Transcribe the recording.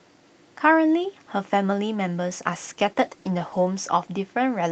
currently her family members are scattered in the homes of different